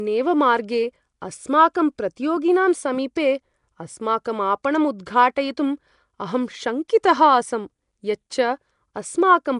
मार्गे अस्माकं प्रतियोगिनां समीपे अस्माकम् आपणम् उद्घाटयितुम् अहं शङ्कितः आसं, यच्च अस्माकं